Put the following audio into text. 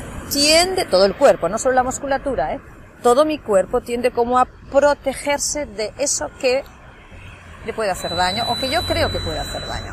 tiende, todo el cuerpo, no solo la musculatura, ¿eh? todo mi cuerpo tiende como a protegerse de eso que le puede hacer daño o que yo creo que puede hacer daño.